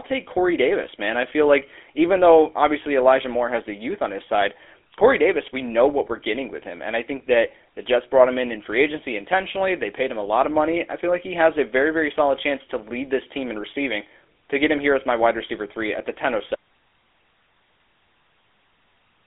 take Corey Davis, man. I feel like even though obviously Elijah Moore has the youth on his side, Corey Davis, we know what we're getting with him. And I think that the Jets brought him in in free agency intentionally. They paid him a lot of money. I feel like he has a very, very solid chance to lead this team in receiving. To get him here as my wide receiver three at the 1007,